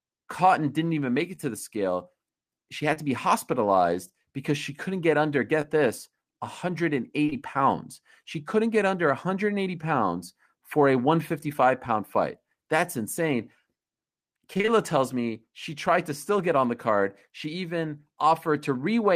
Cotton didn't even make it to the scale. She had to be hospitalized because she couldn't get under, get this, 180 pounds. She couldn't get under 180 pounds for a 155 pound fight. That's insane. Kayla tells me she tried to still get on the card. She even offered to reweigh